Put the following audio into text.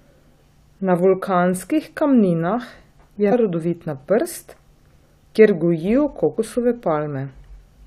Na vulkanskih kamninah je rodovitna prst, kjer gojijo kokosove palme.